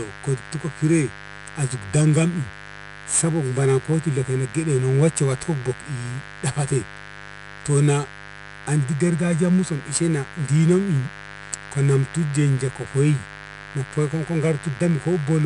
ka ditu ka fure zu dangam i sabo na bala ko ti loko gyaɗe no wacce wei to bu bok iɗafa te to na andi gargajiya musam ina di nem i ka nem tu jen je ka foyyi ka garti dami ko bolo